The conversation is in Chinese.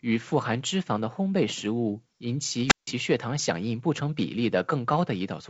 与富含脂肪的烘培食物引起其血糖响应不成比例的的更高的胰岛素